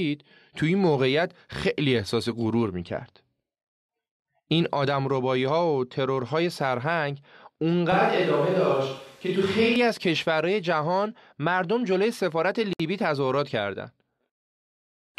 تو این موقعیت خیلی احساس غرور میکرد. این آدم ربایی ها و ترورهای سرهنگ اونقدر ادامه داشت که تو خیلی از کشورهای جهان مردم جلوی سفارت لیبی تظاهرات کردند.